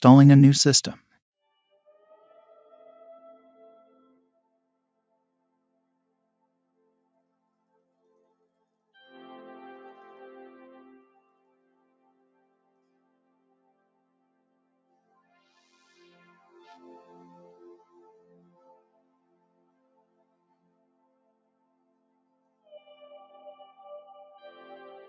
installing a new system.